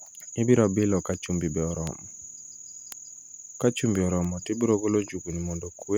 ibiro bilo ka chumbi be oromo, ka chumbi oromo to ibirogolo njuguni mondo okwee,